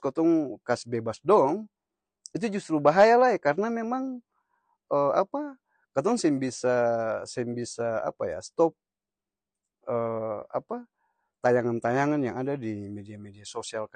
kotong kas bebas dong itu justru bahaya lae karna memang, katong seng bisa seng bisa apa ya? Stop tayangan-tayangan yang ada di media-media sosial